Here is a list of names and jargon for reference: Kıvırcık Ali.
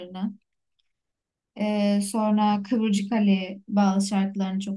E, sonra Kıvırcık Ali bazı şarkılarını çok